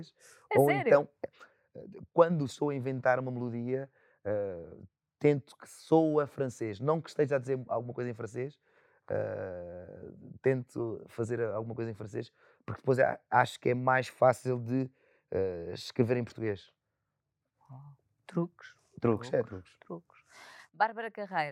É ou sério? então, quando estou a inventar uma melodia, tento que soa francês. Não que esteja a dizer alguma coisa em francês, Uh, tento fazer alguma coisa em francês, porque depois acho que é mais fácil de uh, escrever em português. Oh, truques. Truques, truques. é, truques. truques. Bárbara Carreira,